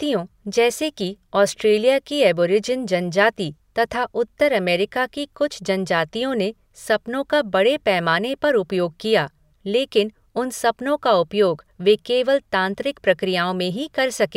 जैसे कि ऑस्ट्रेलिया की एबोरिजिन जन जाति तथा उत्तर अमेरिका की कुछ जन जातियों ने सपनों का बड़े पैमाने पर उपयोग किया लेकिन उन सपनों का उपयोग वे केवल तांत्रिक प्रक्रियाओं में ही कर सके।